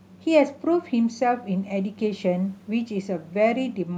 he has proved himself in education which is a very